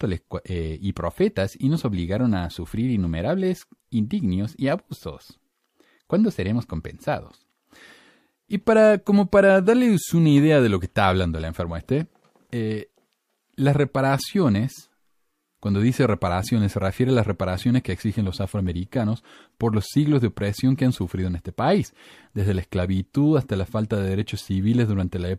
eh, y profetas y nos obligaron a sufrir innumerables indignios y abusos. ¿Cuándo seremos compensados? Y para, como para darles una idea de lo que está hablando la enfermo este, eh, las reparaciones cuando dice reparaciones, se refiere a las reparaciones que exigen los afroamericanos por los siglos de opresión que han sufrido en este país, desde la esclavitud hasta la falta de derechos civiles durante la